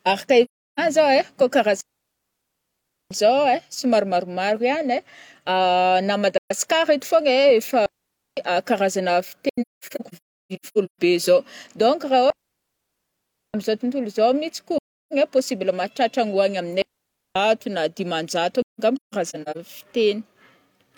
Araka hevitrana zao ai, kô karazagna izao ai somary maromaro ihany ai, na à Madagascar fogna ai a karazagna fitegnina foko valo ambiny fôlo be zao, donc ra aminy izao tontolo izao mintsy koragniny ai possible mahatratra any hoagny amin, ny efajato na dimanjato any angamba karazagna fiteny.